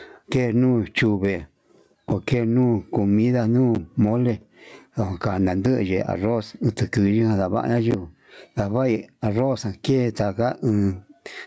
kenuu chuve'e, okenuu comida nuu mole ndukana nuyee arroz atuyu adavaña, ndoi arroz ke taka uun